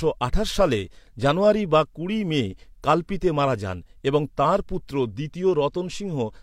আঠাশ সালের জানুয়ারী বা কুড়ি মে কাল্পিতে মারা যান এবং তাঁর পুত্র দ্বিতীয় রতন সিংহ